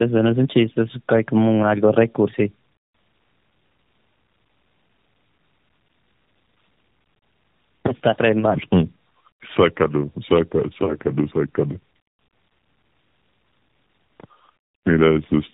eso no es un chiste, es hay como un algo recursi. Está re malo. Sácalo, sácalo, sácalo, sácalo. Mira, este es,